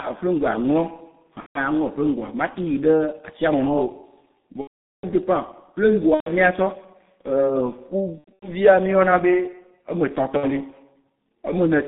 ya- plingoa aŋlɔ̃. ya aŋlɔ̃ plingoa. Mate yi ɖe atsia me ne wò o. dépend plingoa mía tsɔ. ku via, mí yɔna be- ame etɔ tɔ li, ame ene